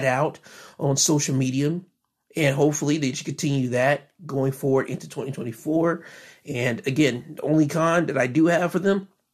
out on social media. And hopefully they just continue that going forward into 2024. And again, the only con that I do have for them,